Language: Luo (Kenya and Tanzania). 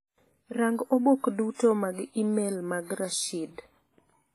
Rang' obok duto mag imel mag Rashid.